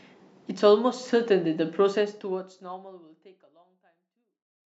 it's almost certain that the process towards normal will take A long time too